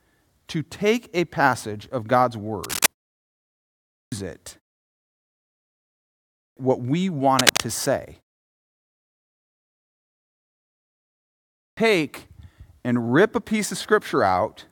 to take a passage of God's Word it what we want it to say? take and rip a piece of Scripture out